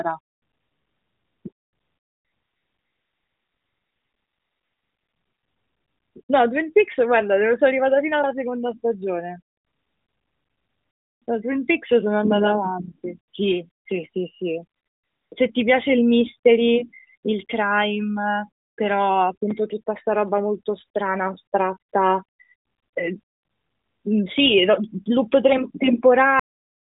No, Twin Peaks, guarda, devo- sono arrivata fino alla seconda stagione. Da Twin Peaks sono andata avanti. Sì, sì, sì, sì. Se ti piace il mystery, il crime, però appunto tutta sta roba molto strana, astratta, eh, mm, sì, ro- loop tre- temporali,